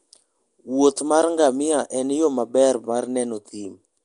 wuoth mar ngamia en yo maber mar neno thim.